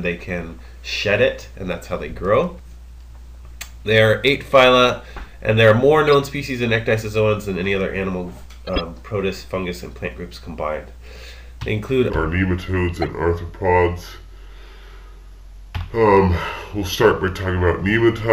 they can shed it and that's how they grow. They are eight phyla and there are more known species in ecdysozoans than any other animal, um, protist, fungus, and plant groups combined. They include our nematodes and arthropods, um, we'll start by talking about nematodes.